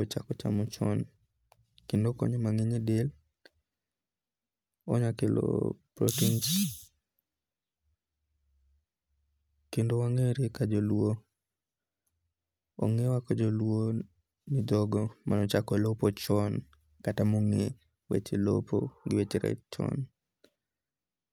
ochako chamo chon kendo okonyo mang'eny e del. Onya kelo proteins. Kendo wang'ere ka joluo onge wa ka joluo ni dhok manochako lupo chon kata mong'e weche lupo gi weche rech chon.